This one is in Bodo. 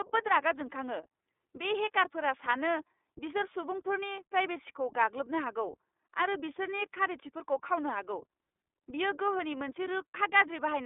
जोबोद रागा जोंखाङो, बे हेकारफोरा सानो बिसोर सुबुंफोरनि प्राइभेसिखौ गाग्लोबनो हागौ आरो बिसोरनि खारिथिफोरखौ खावनो हागौ। बेयो गोहोनि मोनसे रोखा गाज्रि बाहायनाय!